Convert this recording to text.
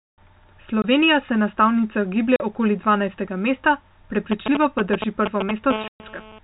Slovenija se na stavnicah giblje okoli dvanajstega mesta, prepričljivo pa drži prvo mesto Švedska.